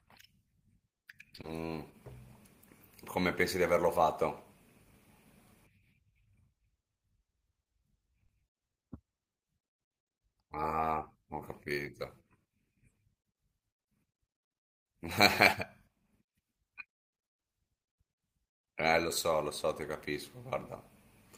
Mm, come pensi di averlo fatto? Ah, ho capito. Eh, lo so, lo so, ti capisco, guarda.